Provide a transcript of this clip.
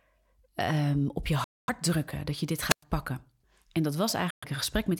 ehm, op je hart drukken, dat je dit gaat pakken. En dat was eigenlijk een gesprek met